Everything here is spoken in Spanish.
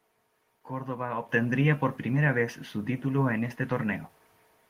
Córdova obtendría por primera vez su título en este torneo.